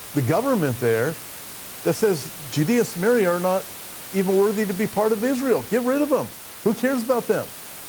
the government there that says Judea and Samaria are not even worthy to be part of Israel. Get rid of them. Who cares about them?